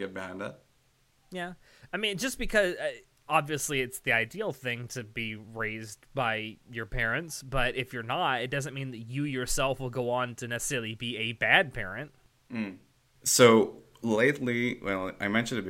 get behind that. Yeah, I mean, just because uh, obviously it's the ideal thing to be raised by your parents, but if you're not, it doesn't mean that you yourself will go on to necessarily be a bad parent. Mm. So lately, well, I mentioned it